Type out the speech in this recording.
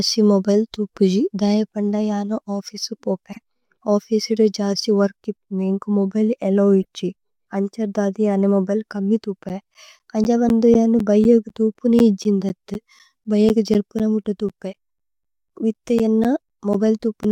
Mobile ഥുപുജി ദയ പന്ദ ജനേ। ഓഫിസു പോപേ ഇത്തേ ജനേ ജസേ മോബിലേ ഥുപുജി ദയ। പന്ദ ജനേ ഓഫിസു പോപേ। ഓഫിസു ദേ ജസേ വോര്കി പുനേ। ജേന്ഗു മോബിലേ ഏല്ലോവി ഛി ഓഫിസു ദേ ജസേ വോര്കി। പുനേ ജേന്ഗു മോബിലേ ഏല്ലോവി ഛി അന്ജ ദാദി ജനേ। മോബിലേ കമ്മി ഥുപേ അന്ജ ദാദി ജനേ മോബിലേ കമി। ഥുപേ അന്ജ ബന്ദു ജനേ ബൈയഗ് ഥുപു നേ ഇജ്ജിന്ദഥു। ബൈയഗ് ജര്പുന മുത ഥുപേ അന്ജ ബന്ദു ജനേ ബൈയഗ്। ഥുപു നേ ഇജ്ജിന്ദഥു ബൈയഗ് ജര്പുന മുത ഥുപേ। ഇത്തേ ജനേ മോബിലേ ഥുപു